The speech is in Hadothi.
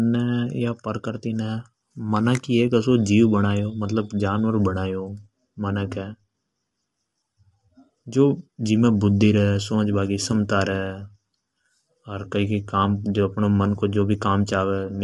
ने मनख ह एक असो जीव बनायो। जिमे सोचबा की क्षमता रे, बुद्धि रे, उ कई को भी